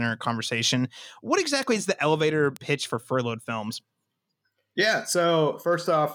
Center conversation, what exactly is the elevator pitch for furloughed films? Yeah. So first off,